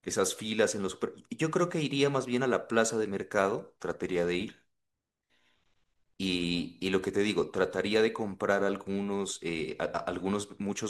esas filas en los... super- Yo creo que iría más bien a la plaza de mercado, trataría de ir. Y, y lo que te digo, trataría de comprar algunos, eh, a- a- algunos, muchos